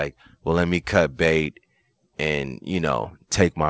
like, well, let me cut bait and, you know, take my